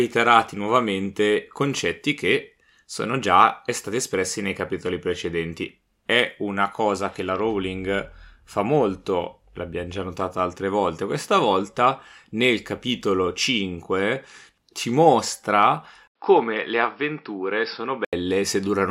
reiterati nuovamente concetti che sono già stati espressi nei capitoli precedenti è una cosa che la Rowling fa molto, l'abbiamo già notata altre volte, questa volta nel capitolo 5 ci mostra come le avventure sono belle se durano